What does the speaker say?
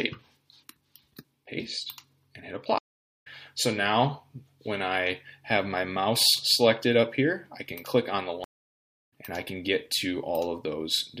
Paste and hit apply. So now when I have my mouse selected up here, I can click on the and I can get to all of those